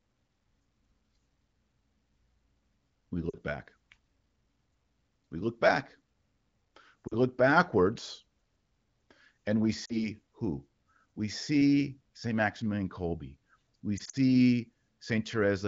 We look back. We look back. We look backwards and we see who? We see St. Maximilian Kolbe. We see St. Therese de